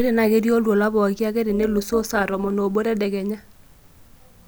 tenaa ketii oltuala pooki ake tenelusoo saa tomon oobo tedekenya